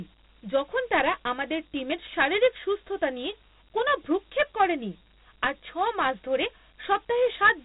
যখন তারা আমাদের টিমের শারীরিক সুস্থতা নিয়ে কোনো ভ্রূক্ষেপ করেনি, আর ছয় মাস ধরে সপ্তাহে সাত